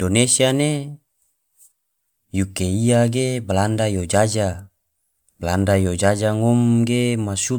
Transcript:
indonesia ge yuke iya ge belanda yo jaja balanda yo jaja ngom ge ma